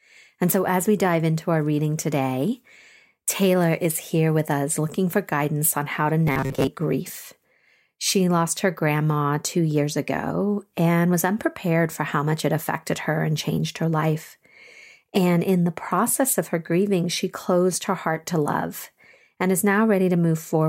And so, as we dive into our reading today, Taylor is here with us looking for guidance on how to navigate grief. She lost her grandma two years ago and was unprepared for how much it affected her and changed her life. And in the process of her grieving, she closed her heart to love and is now ready to move